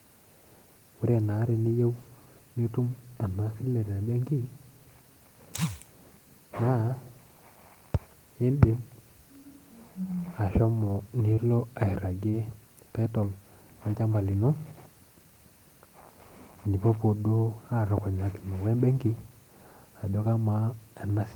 ore na teniyiwu nitum enasile tembenki na indim ashomo nilo airagie title olchamba lino nipuopuo duo atukunyakino wembenki ajo kama enasile